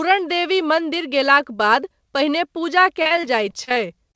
पूरणदेवी मन्दिर गेलाक बाद पहिने पूजा कयल जाइत छै